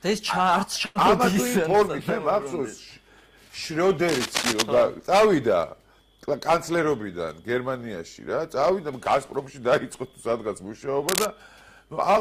და ეს არც ჩამოდის ამათი ფორმით მახსოვს შროდერიც კი რო წავიდა კანცლერობიდან გერმანიაში რა წავიდა გასპრომში დაიწყო თუ სადღაც მუშაობა და ну